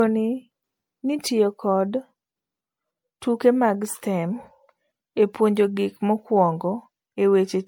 Tugoni netiyo kod tuke mag STEAM epuonjo gik mokwongo eweche